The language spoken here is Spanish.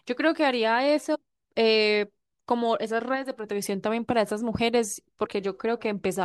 Yo creo que haría eso, eh, como esas redes de protección también para esas mujeres, porque yo creo que empezarles